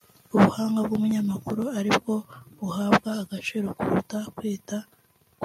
ubuhanga bw’umunyamakuru ari bwo buhabwa agaciro kuruta kwita